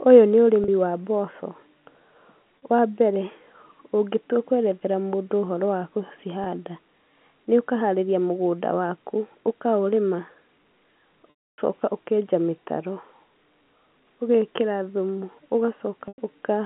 Ũyũ nĩ ũrĩmi wa mboco. Wa mbere, ũngĩtua kũerethera mũndũ ũhoro wa gũcihanda, nĩ ũkaharĩria mũgũnda waku, ũkaũrĩma, ũgacoka ũkenja mĩtaro, ũgekĩra thumu, ũgacoka ũkahanda